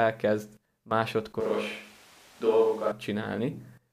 elkezd másodkoros dolgokat csinálni.